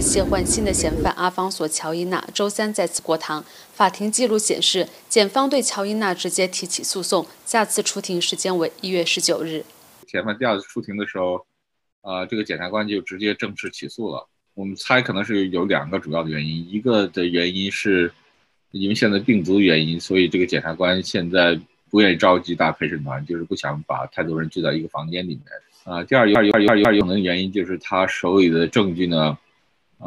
谢焕新的嫌犯阿方索·乔伊娜，周三再次过堂。法庭记录显示，检方对乔伊娜直接提起诉讼。下次出庭时间为一月十九日。嫌犯第二次出庭的时候，呃，这个检察官就直接正式起诉了。我们猜可能是有两个主要的原因，一个的原因是，因为现在病毒原因，所以这个检察官现在不愿意召集大陪审团，就是不想把太多人聚在一个房间里面。啊，第二有能原因就是他手里的证据呢，